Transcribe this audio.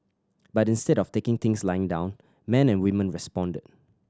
but instead of taking things lying down men and women responded